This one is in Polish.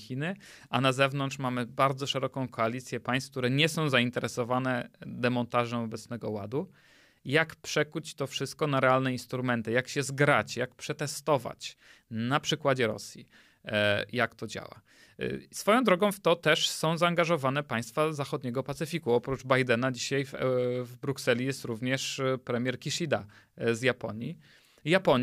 Chiny, a na zewnątrz mamy bardzo szeroką koalicję państw, które nie są zainteresowane demontażem obecnego ładu. Jak przekuć to wszystko na realne instrumenty, jak się zgrać, jak przetestować na przykładzie Rosji. E, jak to działa. E, swoją drogą w to też są zaangażowane państwa zachodniego Pacyfiku. Oprócz Bidena dzisiaj w, e, w Brukseli jest również premier Kishida z Japonii. Japonii,